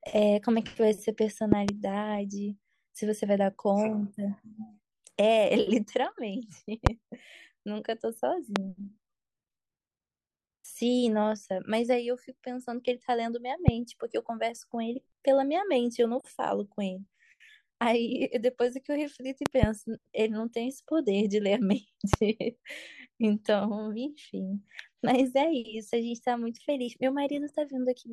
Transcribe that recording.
é, como é que vai ser a personalidade, se você vai dar conta. É, literalmente. Nunca tô sozinha. Sim, nossa, mas aí eu fico pensando que ele tá lendo minha mente, porque eu converso com ele pela minha mente, eu não falo com ele. Aí depois é que eu reflito e penso, ele não tem esse poder de ler a mente. Então, enfim. Mas é isso, a gente tá muito feliz. Meu marido tá vindo aqui